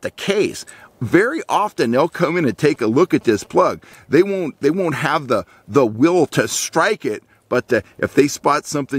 the case. Very often they'll come in and take a look at this plug. They won't, they won't have the, the will to strike it, but the, if they spot something,